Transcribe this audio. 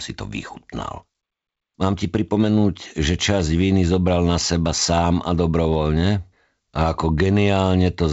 si to vychutnal. Mám ti pripomenúť, že časť viny zobral na seba sám a dobrovoľne? A ako geniálne to